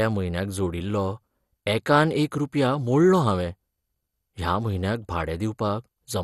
म्हयन्याक जोडिल्लो एकान एक रुपया मोडलो हांवें. ह्या म्हयन्याक भाडें दिवपाक